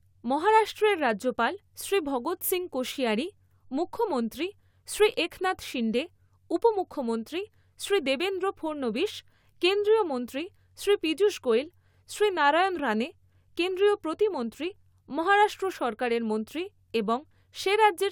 মহারাষ্ট্রের রাজ্যপাল শ্রী ভগৎ সিং কোশিয়ারি, মুখ্যমন্ত্রী শ্রী একনাথ শিন্ডে, উপ মুখ্যমন্ত্রী শ্রী দেবেন্দ্র ফড়নবিশ, কেন্দ্রীয় মন্ত্রী শ্রী পীযূষ গোয়েল, শ্রী নারায়ণ রানে, কেন্দ্রীয় প্রতিমন্ত্রী, মহারাষ্ট্র সরকারের মন্ত্রী এবং সে রাজ্যের